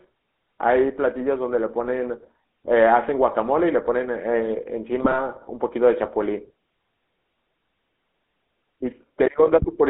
hay platillos donde le ponen, eh, hacen guacamole y le ponen eh, encima un poquito de chapulín. Y te digo un dato